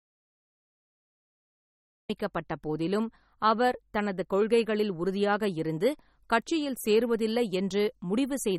கணவர் நியமிக்கப்பட்ட போதிலும், அவர் தனது கொள்கைகளில் உறுதியாக இருந்து, கட்சியில் சேருவதில்லை என்று முடிவு செய்த